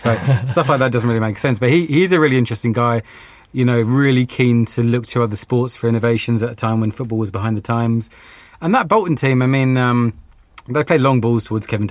So stuff like that doesn't really make sense. But he, he's a really interesting guy, you know, really keen to look to other sports for innovations at a time when football was behind the times. And that Bolton team, I mean, um, they played long balls towards Kevin